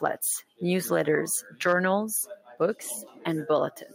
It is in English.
leaflets, newsletters, journals, books and bulletins.